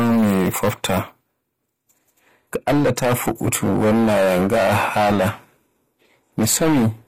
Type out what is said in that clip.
non mi fofta, ga Alla ta fu'utu wannayan kaa haala, mi somi,